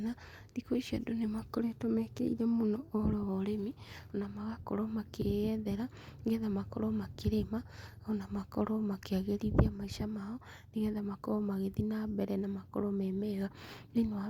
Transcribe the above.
thikũ ici andũ nĩ makoretwo mekĩrĩire mũno ũhoro wa ũrĩmi, na magakorwo makĩyethera, nĩgetha makorwo makĩrĩma, ona makorwo makĩagĩrithia maica mao, nĩgetha makorwo magĩthiĩ na mbere na makorwo me mega. Thĩinĩ wa